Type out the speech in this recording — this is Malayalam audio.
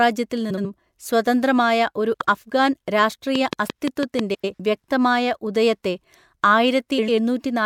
മുഗൾസാമ്രാജ്യത്തിൽനിന്നും സ്വതന്ത്രമായ ഒരു അഫ്ഗാൻ രാഷ്ട്രീയ അസ്തിത്വത്തിൻ്റെ വ്യക്തമായ ഉദയത്തെ ആയിരത്തിഎഴുന്നൂറ്റിനാല്പത്തിഏഴ്